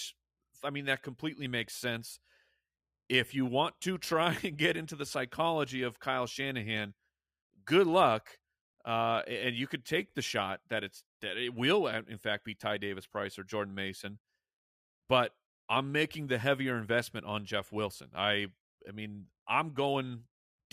I mean that completely makes sense. If you want to try and get into the psychology of Kyle Shanahan, good luck. Uh, and you could take the shot that it's that it will, uh, in fact, be Ty Davis Price or Jordan Mason, but I'm making the heavier investment on Jeff Wilson. I, I mean, I'm going